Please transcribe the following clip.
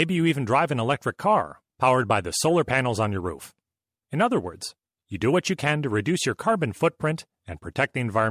Maybe you even drive an electric car powered by the solar panels on your roof. In other words, you do what you can to reduce your carbon footprint and protect the environment